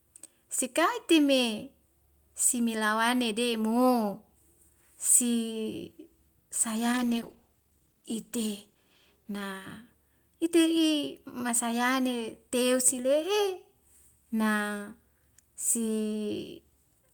sikaiti simelawani de moho si sayane iteh na ite'ye masayane teu sile'e na si